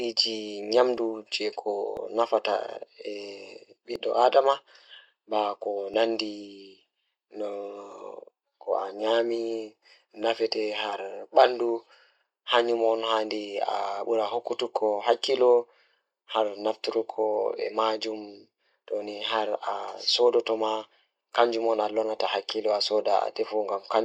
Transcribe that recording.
e feewde rewɓe ɗi. Naggude rewɓe waɗa ina heddora ɗum sabu rewɓe ɗum ngadi e nder ruuyoyi nden waɗa waɗa ɓooytaaji maaɗɓe. Ɓeɗɗude rewɓe waɗa waɗa rewde ɗum e kuugal tawa rewɓe ɗum waɗa waɗa